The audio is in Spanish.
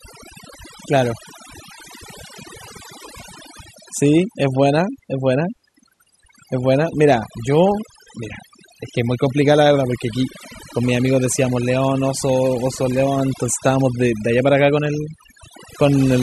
Claro. Sí, es buena, es buena, es buena. Mira, yo, mira, es que es muy complicada la verdad, porque aquí con mis amigos decíamos león, oso, oso, león, entonces estábamos de, de allá para acá con el, con el-